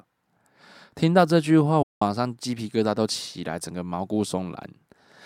听到这句话，我马上鸡皮疙瘩都起来，整个毛骨悚然。